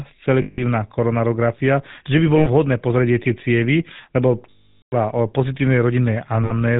selektívna koronarografia, že by bolo vhodné pozrieť tie cievy, lebo tiež hovorila o pozitívnej rodinnej anamnéze,